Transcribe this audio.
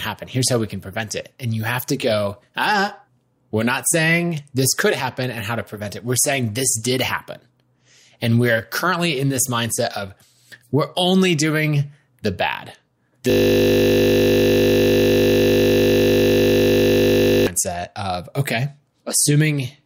happen. Here's how we can prevent it. And you have to go, ah, we're not saying this could happen and how to prevent it. We're saying this did happen. And we're currently in this mindset of we're only doing the bad. This mindset of, okay, assuming